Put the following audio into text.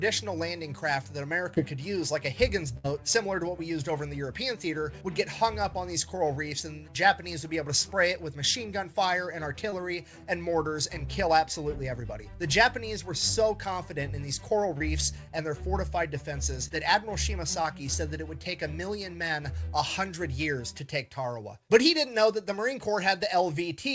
traditional landing craft that America could use, like a Higgins boat, similar to what we used over in the European theater, would get hung up on these coral reefs, and the Japanese would be able to spray it with machine gun fire and artillery and mortars and kill absolutely everybody. The Japanese were so confident in these coral reefs and their fortified defenses that Admiral Shibasaki said that it would take a million men a hundred years to take Tarawa. But he didn't know that the Marine Corps had the LVT,